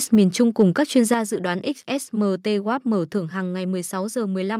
miền Trung cùng các chuyên gia dự đoán XSMT WAP mở thưởng hàng ngày 16 giờ 15